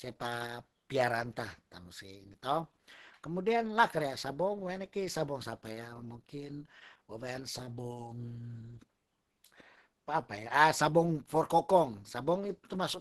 ta piaranta, kemudian laker ya sabong, weane kei sabong sapa yang mungkin, wewean sabong, pa apa ya, sabong for kokong, sabong itu termasuk